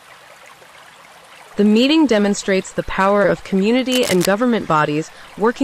The meeting demonstrates the power of community and government bodies working